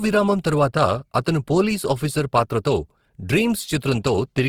విరామం తరువాత, అతను పోలీస్ ఆఫీసర్ పాత్రతో డ్రీమ్స్ చిత్రంతో తిరిగి